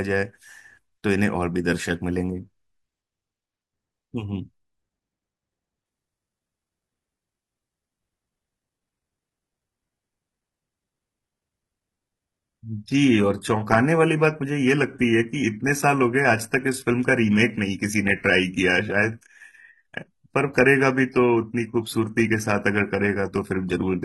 जाए तो इन्हें और भी दर्शक मिलेंगे हम्म, हम्म। जी और चौंकाने वाली बात मुझे ये लगती है कि इतने साल हो गए आज तक इस फिल्म का रीमेक नहीं किसी ने ट्राई किया शायद पर करेगा भी तो उतनी खूबसूरती के साथ अगर करेगा तो फिर जरूर